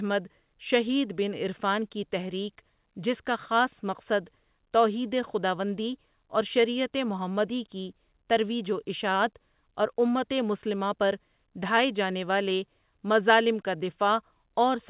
احمد شہید ؒبن عرفانؒ کی تحریک جس کا خاص مقصد توحید خداوندی اورشریعت محمدی کی ترویج واشاعت اور امت مسلمہ پرڈھائے جانے والے مظالم کا دفاع